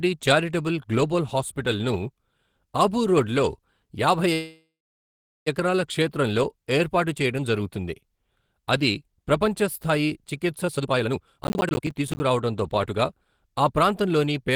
charitable global hospital ను Abu road లో యాభై ఎకరాల క్షేత్రం లో ఏర్పాటు చేయడం జరుగుతుంది అది ప్రపంచ స్థాయి చికిత్స సదుపాయాలను అందుబాటులోకి తీసుకురావడంతోపాటుగా ఆ ప్రాంతం లోని